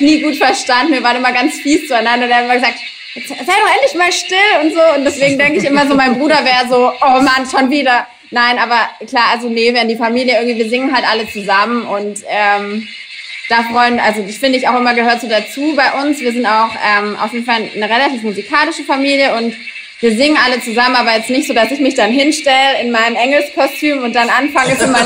nie gut verstanden, wir waren immer ganz fies zueinander. Der hat immer gesagt, sei doch endlich mal still und so. Und deswegen denke ich immer so, mein Bruder wäre so, oh Mann, schon wieder. Nein, aber klar, also nee, wenn die Familie irgendwie, wir singen halt alle zusammen und ähm, da freuen, also das finde ich auch immer gehört so dazu bei uns. Wir sind auch ähm, auf jeden Fall eine relativ musikalische Familie und wir singen alle zusammen, aber jetzt nicht so, dass ich mich dann hinstelle in meinem Engelskostüm und dann anfange für meine